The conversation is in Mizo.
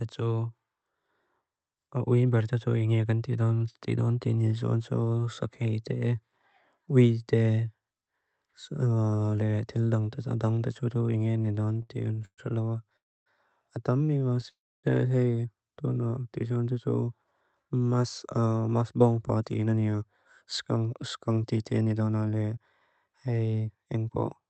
tsuw. A wí bárta tsuw yng'i yá kan tìdánti nijón tsuw sá k'héite'e. Wí tìdánti tsuw yng'i yá nidánti yun tsuw lawa. A tán miwá sá yá hei tó na'a tìdánti tsuw mas bóng páti yiná niyó skáng tìdé nidá na'a le hei yá nkó